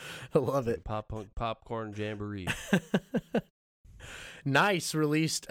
I love it. Pop punk popcorn jamboree. nice released